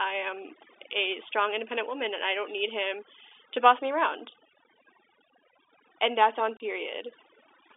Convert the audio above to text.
I am a strong, independent woman, and I don't need him to boss me around. And that's on period.